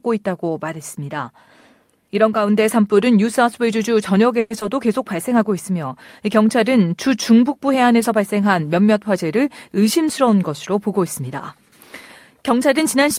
있다고 말했습니다. 이런 가운데 산불은 뉴사우스웨일즈주 전역에서도 계속 발생하고 있으며 경찰은 주 중북부 해안에서 발생한 몇몇 화재를 의심스러운 것으로 보고 있습니다. 경찰은 지난